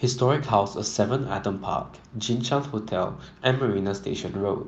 Historic House of Seven Adam Park Jinshan Hotel and Marina Station Road